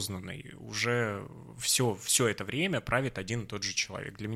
осознанной, уже все, все это время правит один и тот же человек. Для